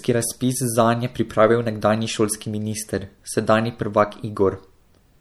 razpis zanj je pripravil nekdanji šolski minister, sedanji prvak Igor.